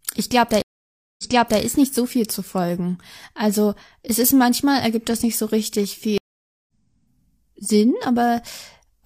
ich glaube, da ist nicht so viel zu folgen. Also es ist manchmal, ergibt das nicht so richtig viel Sinn, aber